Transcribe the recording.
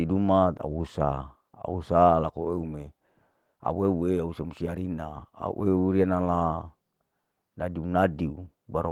di duma tausa, au usaha laku au oune, au eue ususr usia rima, au eu riya nala, nadiu nadiu baru